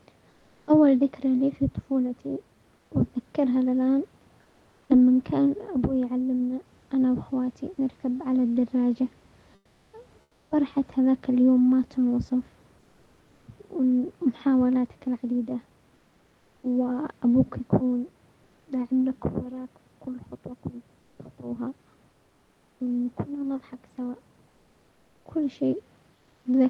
اول ذكرى لي في طفولتي واتذكرها للان لما كان ابوي يعلمنا انا واخواتي نركب على الدراجة فرحة هذاك اليوم ما تنوصف و محاولاتك العديدة وابوك يكون داعم لك و وراك في كل خطوة كنت تخطوها وكنا نضحك سوا كل شيء هذاك